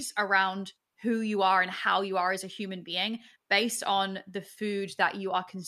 around who you are and how you are as a human being based on the food that you are